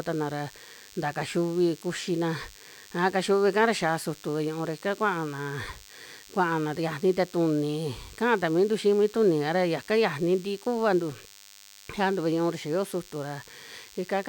tana ra nta kaxiuvi kuxina, aja kaxiuvi'ka ra xiaa sutu ve'e ñu'u ra ika kuaana, kuana yiani ta tunii kaa ta mintu xii mi tuni'ka ra yaka yiani ntii kuvantu, xantu ve'e ñu'u ra xia yoo sutu ra ika